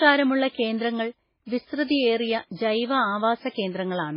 ഇപ്രകാരമുള്ള കേന്ദ്രങ്ങൾ വിസ്തൃതിയേറിയ ജൈവ ആവാസ കേന്ദങ്ങളാണ്.